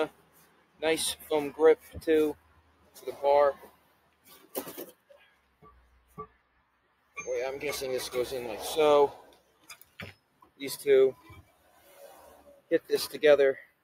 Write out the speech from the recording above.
Nice foam grip too for the bar. Wait, I'm guessing this goes in like so. These two hit this together,